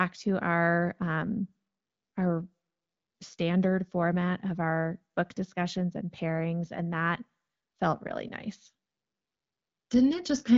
back to our um, our standard format of our book discussions and pairings and that felt really nice didn't it just kind